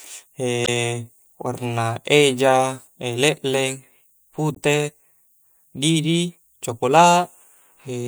warna eja, lekleng, pute, didi, cokola,